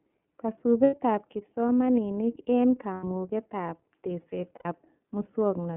Kasubetab kipsomaning eng kamugetab tesetab muswoknotet